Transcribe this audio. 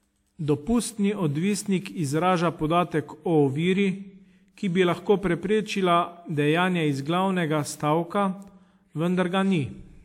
Dopustni odvisnik izraža podatek o oviri, ki bi lahko preprečila dejanje iz glavnega stavka, vendar ga ni.